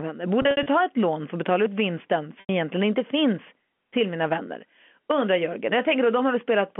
vänner. Borde jag nu ta ett lån för att betala ut vinsten som egentligen inte finns till mina vänner? Undrar Jörgen. Jag tänker då, de har väl spelat på